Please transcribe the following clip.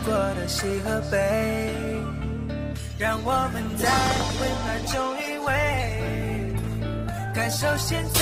过的喜和悲，让我们在温暖中依偎，感受现在